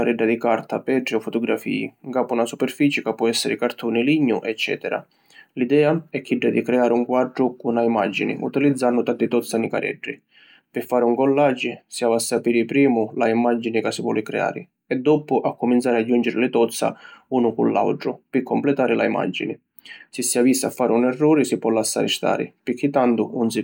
di carta, petri o fotografî ncapu na superfici ca pò essiri cartuni, lignu eccetera. L’idea è chidda di creari un quatru cu na imagini, utilizzannu tanti tozza nicareddi. Pi fari un Collage si havi a sapiri primu la imagini ca si voli creari e doppu accuminzari a junciri li tozza unu cu l’autru pi completari la imagini. Si si avissi a fari un erruri si pò lassari stari pirchì tantu 'un si